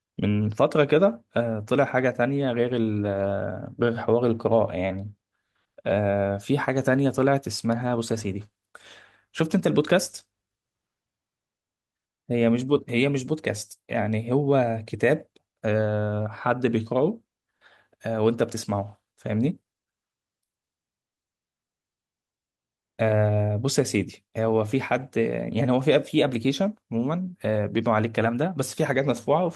من فتره كده آه، طلع حاجه تانية غير ال آه، غير حوار القراءه يعني آه، في حاجه تانية طلعت اسمها بص يا سيدي شفت انت البودكاست هي مش بود... هي مش بودكاست يعني هو كتاب آه، حد بيقراه آه، وانت بتسمعه فاهمني آه بص يا سيدي هو في حد يعني هو في في ابلكيشن عموما آه بيبقى عليه الكلام ده بس في حاجات مدفوعه وفي